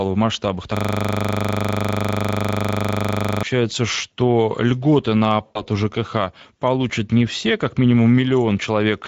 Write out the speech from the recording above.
в масштабах такой сообщается, что льготы на оплату ЖКХ получат не все, как минимум миллион человек